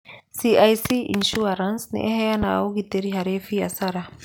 CIC Insurance nĩ ĩheanaga ũgitĩri harĩ biacara.